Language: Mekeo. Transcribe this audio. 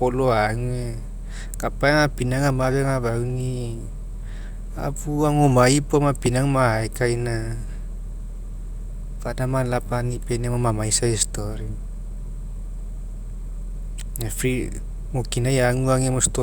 a'apolo ague kapai agapinauga mafe agafauni'i afuagomai puo aga pinauga aoma aekainia father man lapa'ani penia aga mamaisai e'story e'free mo kinai aguagwmo story